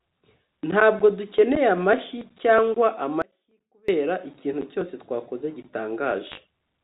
ntabwo dukeneye amashyi cyangwa amashyi kubera ikintu cyose twakoze gitangaje